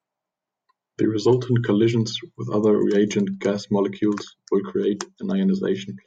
The resultant collisions with other reagent gas molecules will create an ionization